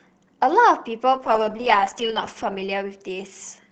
a lot of people probably are still not familiar with this